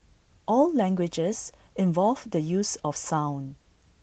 all languages involve the use of sound